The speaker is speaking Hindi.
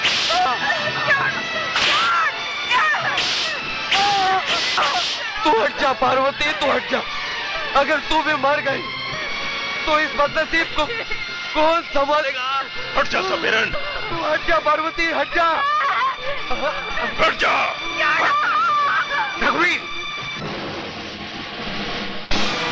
पार्वती तू हट जा अगर तू भी मर गई तो इस बदनसीब को कौन संभालेगा हट जा समीरण तू हट जा पार्वती हट जा हट जा रघुवीर